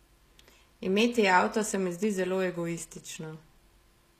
Imeti avto se mi zdi zelo egoistično.